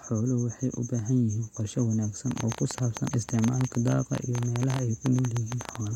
xooluhu waxay u baahan yihiin qorshe wanaagsan oo ku saabsan isticmaalka daaqa iyo meelaha ay ku nool yihiin xoolaha.